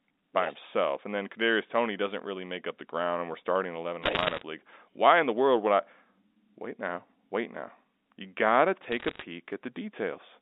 by yes. himself. And then Kadarius Toney doesn't really make up the ground, and we're starting 11 in the lineup league. Why in the world would I? Wait now, wait now. You gotta take a peek at the details.